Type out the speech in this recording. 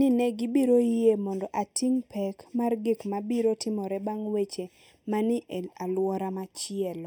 ni ne gibiro yie mondo ating’ pek mar gik ma biro timore bang’ weche ma ni e alwora machielo.